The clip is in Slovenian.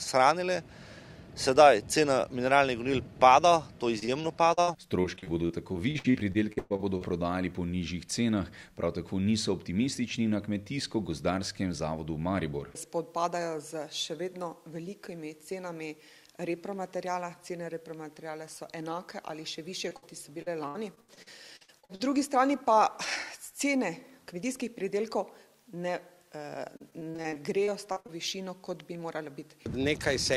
shranili, Sedaj cena mineralnih gnil pada, to izjemno pada. Stroški bodo tako višji, pridelke pa bodo prodajali po nižjih cenah. Prav tako niso optimistični na kmetijsko-gozdarskem zavodu Maribor. Spodpadajo z še vedno velikimi cenami repromaterijala. Cene repromaterijale so enake ali še više, kot ti so bile lani. Ob drugi strani pa cene kmetijskih pridelkov ne vsega ne grejo s tako višino, kot bi morala biti. Nekaj se